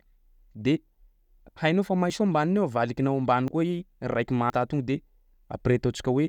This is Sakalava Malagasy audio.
de hainao fa may soa ambaniny ao avalikinao ambany koa i raiky manta to de après ataontsika hoe